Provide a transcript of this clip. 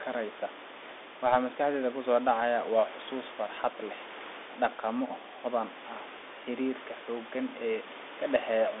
karaysaa, waxa maskaxdayda ku soo dhacaya xasuuso farxad leh, dhaqammo hodan ah, iyo xiriirka xooggan ee ka dhaxeeya